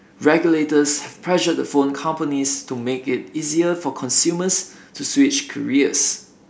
regulators have pressured the phone companies to make it easier for consumers to switch carriers